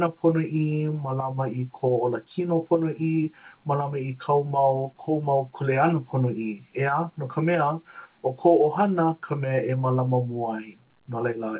ponoʻī. mālama i kou ola kino ponoʻī. mālama i kāu mau kou mau kuleana ponoʻī. ʻea, no ka mea ʻo kou ʻohana ka mea e mālama mua ai. No laila